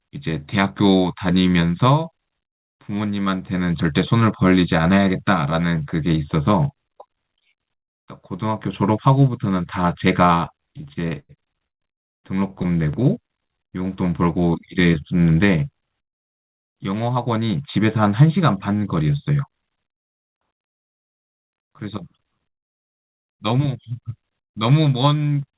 이제 대학교 다니면서 부모님한테는 절대 손을 벌리지 않아야겠다라는 그게 있어서, 고등학교 졸업하고부터는 다 제가 이제 등록금 내고 용돈 벌고 이랬었는데 영어 학원이 집에서 한 1시간 반 거리였어요. 그래서 너무 너무 먼